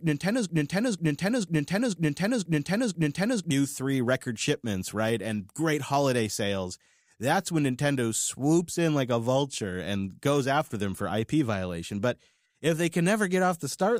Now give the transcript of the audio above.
Q3 record shipments, right, and great holiday sales. That's when Nintendo swoops in like a vulture and goes after them for IP violation. But if they can never get off the start